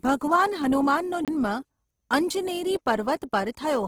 ભગવાન હનુમાનનો જન્મ અંજનેરી પર્વત પર થયો